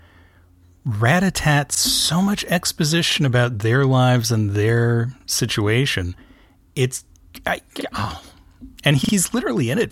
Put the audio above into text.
rat-a-tat so much exposition about their lives and their situation. It's I, oh. and he's literally in it